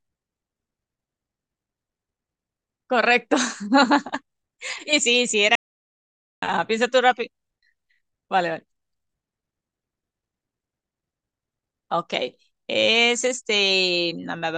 correcto. Y sí, sí, era Ah, piensa tú rápido. Vale, vale. Ok. Es este. na, na, na,